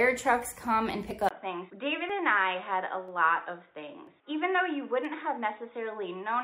their trucks come and pick up things. David and I had a lot of things. Even though you wouldn't have necessarily known